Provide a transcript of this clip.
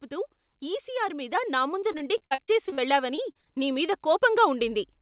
నడుపుతూ, ఈసిఆర్ మీద నాముందు నుండి కట్ చేసి వెళ్ళావని నీ మీద కోపంగా ఉండింది.